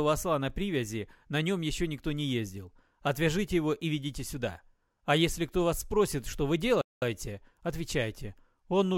осла на привязи, на нем еще никто не ездил. Отвяжите его и ведите сюда. А если кто вас спросит, что вы делаете, отвечайте, он